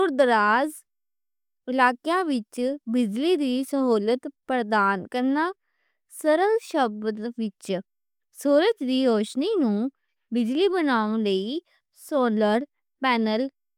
دراز علاقیاں وچ بجلی دی سہولت پردان کرنا سادہ لفظ وچ۔ سورج دی روشنی نوں بجلی بناون لئی سولر پینل